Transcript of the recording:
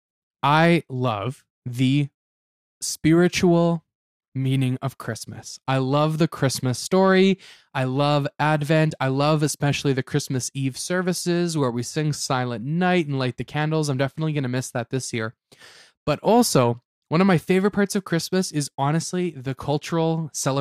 I love the spiritual meaning of Christmas. I love the Christmas story. I love Advent. I love especially the Christmas Eve services where we sing Silent Night and light the candles. I'm definitely going to miss that this year. But also, one of my favorite parts of Christmas is honestly the cultural